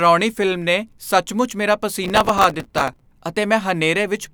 ਡਰਾਉਣੀ film ਨੇ ਸੱਚਮੁੱਚ ਮੇਰਾ ਪਸੀਨਾ ਵਹਾ ਦਿੱਤਾ ਅਤੇ ਮੈਂ ਹਨੇਰੇ ਵਿੱਚ